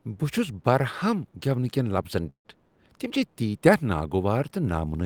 بہ چھس برہم گیونہٕ کین لفظن پیٹھ۔ تم چھ تیٖتیاہ ناگوار تہٕ نا